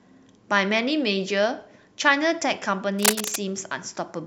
by many measure China tech company seems unstoppable